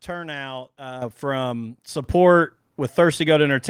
turnout uh, from support with Thirsty Goat